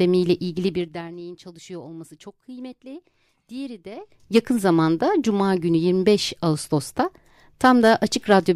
sistemiyle ilgili bir derneğin çalışıyor olması çok kıymetli. Diğeri de yakın zamanda Cuma günü 25 Ağustos'ta Tam da Açık Radyo